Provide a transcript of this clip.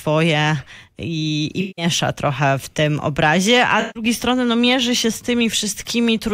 swoje i, i miesza trochę w tym obrazie, a drugiej strony no, mierzy się z tymi wszystkimi